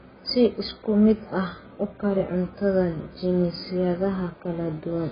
Si isku mid ah u kari cuntada jinsiyadaha kala duwan.